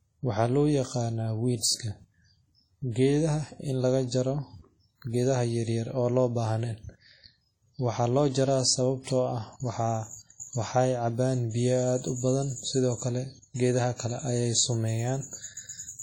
Waxaa loo yaqanaa weeds ka ,geedaha in laga jaro geedaha yaryar oo loo bahneen ,waxaa loo jaraa sawabtoo ah waxeey cabaan biya aad u badan sidoo kale geedaha kale ayeey sumeyaan .